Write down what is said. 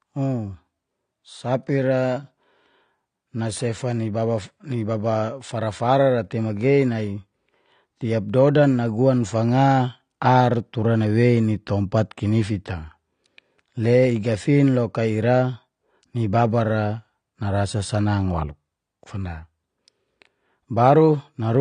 U sapi ra nasefa ni baba fara-fara ra tei magei nai, tiap dodan naguan fanga, ar tura nawewei ni tompat kinifit a. Le i gafin loka ira, ni baba ra narasa sanang waluk fanda. Baru